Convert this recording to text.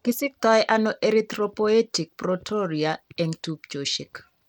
Kisiktoono erythropoietic protoporhyria eng' tubchosiek